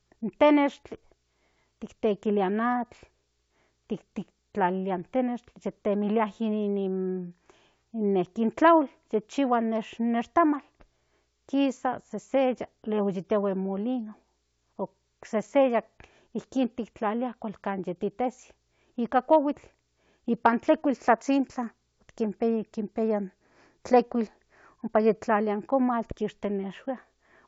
tenezkli tiktekilia in atl tiktekilia in tenezkli ye temilia in nen tlaol yekchihua in nixtamal kisa seseya luego yitiahue in molino o seseya ijkin kintlalilia kualkan titezi ipan kuahuil nipan tekuil tlazintla kinpia i tlakuil ompa yiktlalia in komal